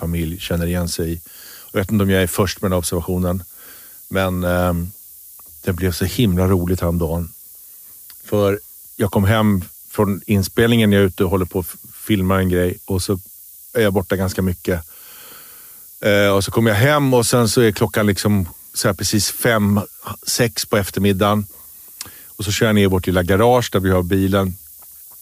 familj känner igen sig i. Jag vet inte om jag är först med den observationen, men eh, det blev så himla roligt häromdagen. För jag kom hem från inspelningen, jag är ute och håller på att filma en grej och så är jag borta ganska mycket. Eh, och Så kommer jag hem och sen så är klockan liksom så precis fem, sex på eftermiddagen och så kör jag ner i vårt lilla garage där vi har bilen.